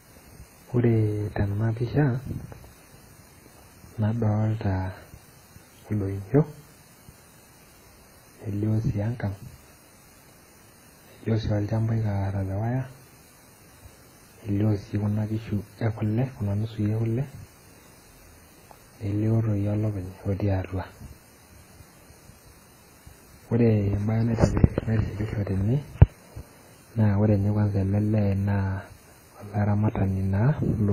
Ore tena pisha nadolita ildoinyio elioo sii enkang' elioo sii olchamba oikarra tewaya elioo sii kuna nusui ekule nelioo toi olopeny otii atua, ore ebaye naitishipisho tene naa oroe ninye kwanza ele lee naa olaramatani naa